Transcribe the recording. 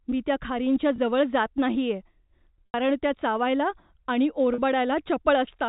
मी त्या खारींच्या जवळ जात नाहीये कारण त्या चावायला आणि ओरबाडायला चपळ असतात.